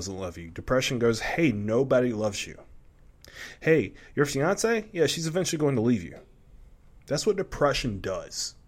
doesn't love you. Depression goes, hey, nobody loves you. Hey, your fiance? Yeah, she's eventually going to leave you. That's what depression does.